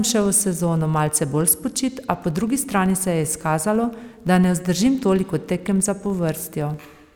šel v sezono malce bolj spočit, a po drugi strani se je izkazalo, da ne vzdržim toliko tekem zapovrstjo.